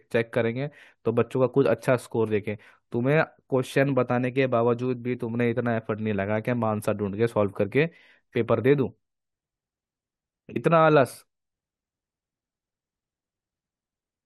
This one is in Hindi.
चेक करेंगे तो बच्चों का कुछ अच्छा स्कोर देखें तुम्हें क्वेश्चन बताने के बावजूद भी तुमने इतना एफर्ट नहीं लगा कि मैं आंसर ढूंढ के सॉल्व करके पेपर दे दूं इतना आलस